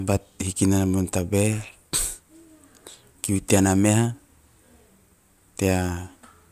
aba hiki mmana bona tabae, kiu tean a meha tea